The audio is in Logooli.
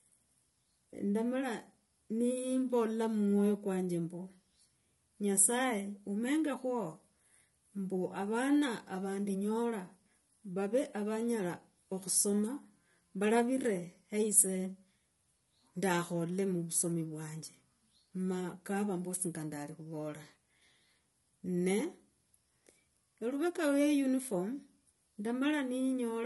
ndamala niimbola mumwoyo kwanje mbu. Nyasaye ombengokho mbu avana vandinyola vave avanyala akhusoma vavire we ise ndakhoole muvosome uwanje. Ma kavakosi ka ndali khuvala. Ne eluveka vwe uniform ndamala ninyala.